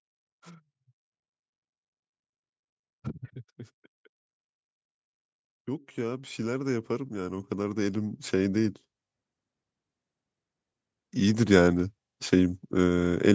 yok ya bir şeyler de yaparım yani o kadar da elim şey değil. İyidir yani şeyim e,